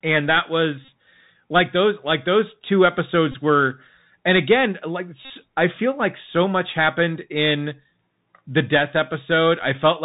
and that was like those like those two episodes were and again like i feel like so much happened in the death episode i felt